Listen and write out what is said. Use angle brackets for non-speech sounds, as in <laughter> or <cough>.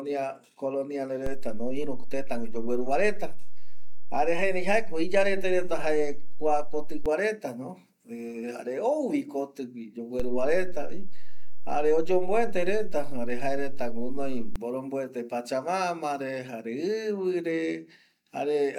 colina coloniale retano ïru tëtaguï yogueru vareta jare erei jaeko iya rete reta jae kuakotɨgua retano <hesitation> jare ouvi kotɨgui yogueru varetagui jare oyomboete reta jare jaereta guɨnoi mboromboete pachamamare jare ɨvɨre jare